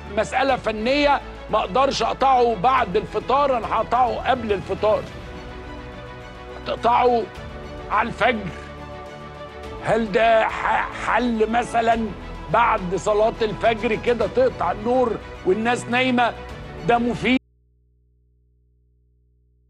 مساله فنيه ما اقدرش اقطعه بعد الفطار انا هقطعه قبل الفطار تقطعه على الفجر هل ده حل مثلا بعد صلاة الفجر كده تقطع النور والناس نايمة ده مفيد